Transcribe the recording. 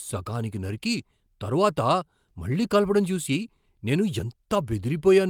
సగానికి నరికి, తరువాత మళ్ళీ కలపడం చూసి నేను ఎంత బెదిరిపోయానో.